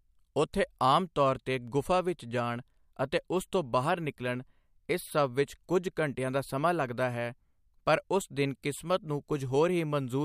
ਉੱਥੇ ਆਮ ਤੌਰ ਤੇ ਗੁਫ਼ਾ ਵਿੱਚ ਜਾਣ ਅਤੇ ਉਸ ਚੋਂ ਬਾਹਰ ਨਿਕਲਣ, ਇਸ ਸਭ ਵਿੱਚ ਕੁਝ ਘੰਟਿਆਂ ਦਾ ਸਮਾਂ ਲਗਦਾ ਹੈ, ਪਰ ਉਸ ਦਿਨ ਕਿਸਮਤ ਨੂੰ ਕੁਝ ਹੋਰ ਹੀ ਮਨਜ਼ੂਰ